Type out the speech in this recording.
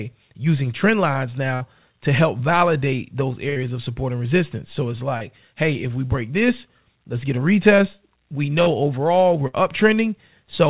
using trend lines now to help validate those areas of support and resistance. So it's like, hey, if we break this, let's get a retest we know overall we're uptrending. So